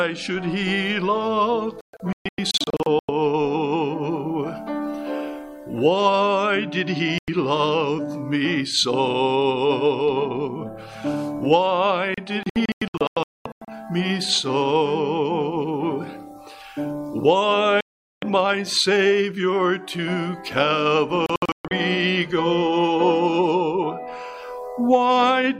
should he love me so? Why did he love me so? Why did he love me so? Why my Savior to Calvary go? Why